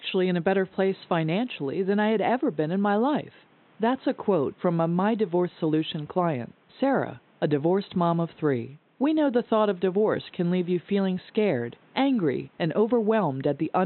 actually in a better place financially than I had ever been in my life. That's a quote from a My Divorce Solution client, Sarah, a divorced mom of three. We know the thought of divorce can leave you feeling scared, angry, and overwhelmed at the